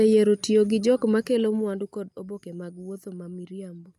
oseyiero tiyo gi jok ma kelo mwandu kod oboke mag wuotho ​​ma miriambo